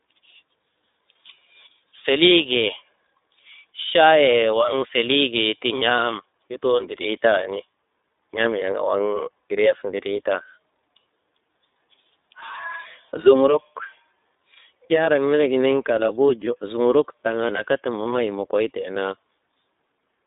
Seliigee chaayee waŋ seliige ti n̰am lutoo ndiriitani n̰am yaŋa waŋ giriyaf ndiriitan zumuruk jaarak menigi niŋ kalagu zumuruk taŋana ka ti mamay mokoy tee naa.